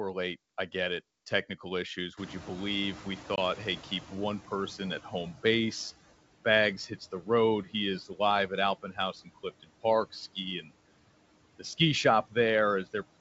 we're late. I get it. Technical issues. Would you believe we thought, hey, keep one person at home base? Bags hits the road. He is live at Alpenhaus in Clifton Park, ski and the ski shop there as they're